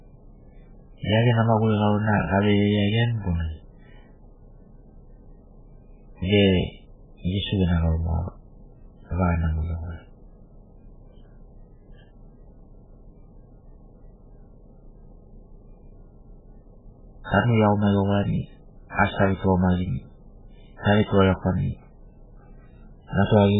ḡia ḡena maḡuri ḡarona averere iaḡiani bona vere iesu ḡena ḡaro moḡa evaḡa namonamo rani tanu iaḡoma eḡorani asi tave tuḡamaḡini tave tuḡarekwani natura